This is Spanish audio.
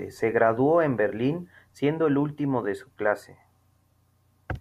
se graduó en Berlín siendo el último de su clase.